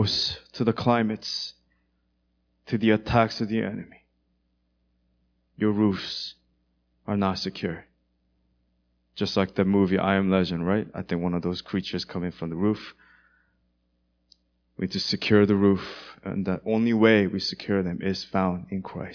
exposed to the climates, to the attacks of the enemy. Your roofs are not secure. Just like the movie I Am Legend, right? I think one of those creatures coming from the roof. We need to secure the roof, and the only way we secure them is found in